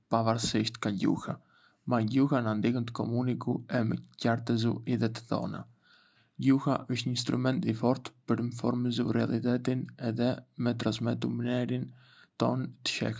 pavarësisht ka gjuha, ma gjuha na ndihën të komuniku e me qartësu idetë tona. Gjuha është një strëmend i fort për me formësu realitetin edhe me transmetu mënyrën tonë të sheh